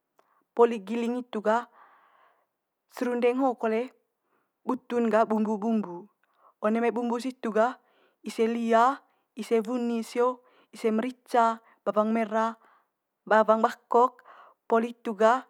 Poli giling hitu gah, serundeng ho kole butu'n gah bumbu bumbu. One mai bumbu situ gah ise lia, ise wunis sio, ise merica, bawang mera, bawang bakok poli hitu gah